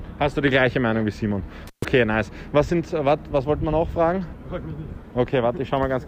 Hast du die gleiche Meinung wie Simon? Okay, nice. Was sind, äh, was, was wollten wir noch fragen? Okay, warte, ich schau mal ganz